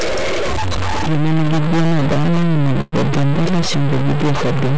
jomanigi gwen e dala onego odhii mbele chanjogi dwe ka dwe